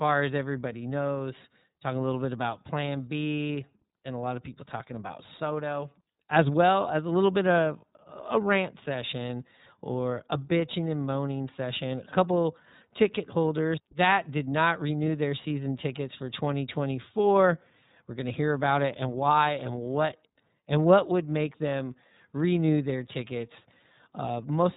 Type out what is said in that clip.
far as everybody knows. Talking a little bit about Plan B and a lot of people talking about Soto, as well as a little bit of a rant session or a bitching and moaning session. A couple ticket holders that did not renew their season tickets for 2024. We're going to hear about it and why and what and what would make them renew their tickets uh, most